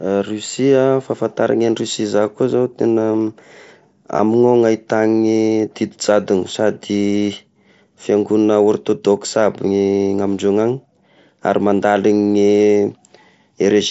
Russie ah, fahafataragny an'i Russie za ko zao tegna amy ao ahitagny didijadony sady fiagnona orthodoxe aby ny amindreo agny, ary mandaligny i regime